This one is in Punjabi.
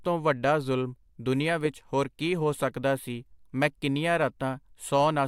ਤੋਂ ਵਡਾ ਜ਼ੁਲਮ ਦੁਨੀਆਂ ਵਿਚ ਹੋਰ ਕੀ ਹੋ ਸਕਦਾ ਸੀ? ਮੈਂ ਕਿੰਨੀਆਂ ਰਾਤਾਂ ਸੌਂ ਨਾ